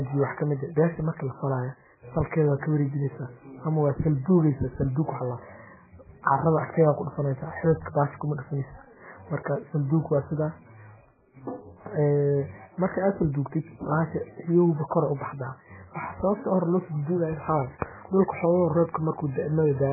daraa nyanya lajarjaray boosha